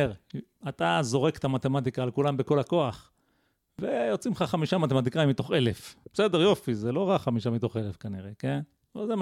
אתה זורק את המתמטיקה על כולם בכל הכוח. ויוצאים לך חמישה מתמטיקאים מתוך אלף. בסדר, יופי, זה לא רע חמישה מתוך אלף כנראה, כן? אבל זה מה